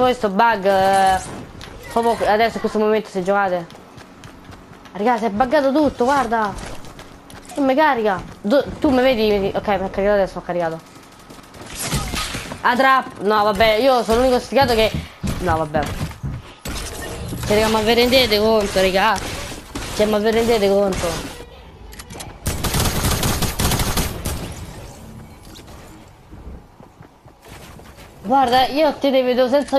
voi sto bug. Eh, proprio adesso in questo momento se giocate. Raga, si è buggato tutto, guarda. Non mi carica. Do tu mi vedi? Ok, mi ha caricato adesso, ho caricato. A trap. No, vabbè, io sono l'unico sfigato che... No, vabbè. Cioè, raga, ma vi rendete conto, raga? Cioè, ma vi rendete conto? Guarda, io te ne vedo senza